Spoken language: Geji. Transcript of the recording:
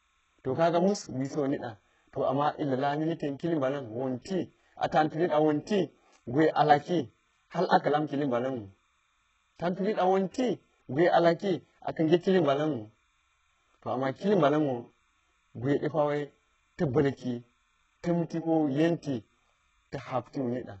to ka̱ga̱ mus gwisiu niɗa, to amm nla lami ni ten kili balan wonti ata̱ntu niɗa wonti gwai a laki har aka̱ lamla balanwo, ta̱ntu nida wonti, gwai a lak aka ge kili balanwu, to amma kili balanwo gwa̱iɗepa̱wa̱i ta̱ ba̱lki tamti ko yenti tak haptiu niɗa̱.